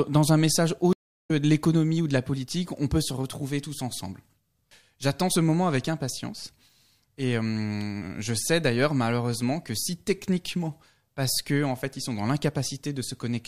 un message autre que de l'économie ou de la politique, on peut se retrouver tous ensemble. J'attends ce moment avec impatience. Et euh, je sais d'ailleurs malheureusement que si techniquement, parce que en fait ils sont dans l'incapacité de se connecter